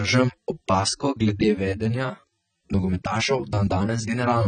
navržem opazko glede vedenja nogometašev dandanes generalno.